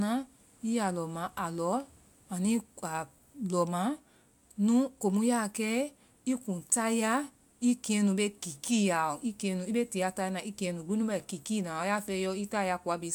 i yaa lɔ ma, a lɔ, anu a lɔ ma nu komu yaa kɛlee, i kuŋ táyɛa, í keŋɛ nu bee kiikiiyaɔ, i keŋɛ nu,i bee tiya tayɛna i keŋɛ nu gbi nu bɛ kiikii naa lɔɔ yɔ i táa ya kowa bhii